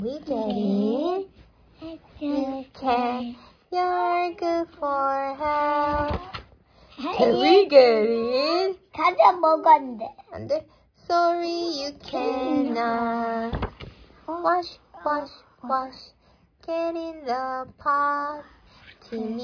we get in? You can are good for health. 되게 게린 가자 먹었는데. 안 돼. Sorry you cannot. Wash, wash, wash. Get in the pot. Timmy